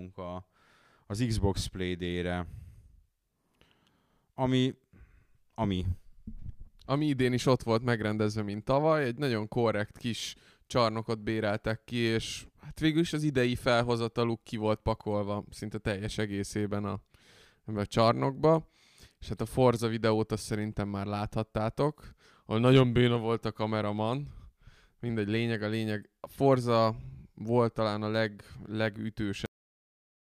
a, az Xbox play Day-re. Ami, ami ami idén is ott volt megrendezve, mint tavaly, egy nagyon korrekt kis csarnokot béreltek ki, és hát végül is az idei felhozataluk ki volt pakolva szinte teljes egészében a, a csarnokba. És hát a Forza videót azt szerintem már láthattátok, ahol nagyon béna volt a kameraman. Mindegy, lényeg a lényeg. A Forza volt talán a leg, legütősebb